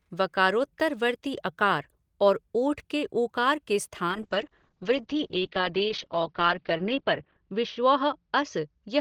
वकारोत्तरवर्ति अकार और ऊठ् के ऊकार के स्थान पर वृद्धि एकादेश औकार करने पर विश्वौह् अस्